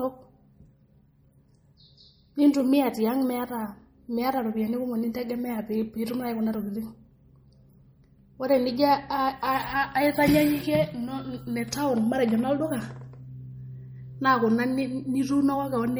nintumia tiang' miata iropiyiani naai kumok nintegemea piitum nai kuna tokitin, ore enijo aitanyanyukie ine town matejo inolduka naa kuna nituunoko keon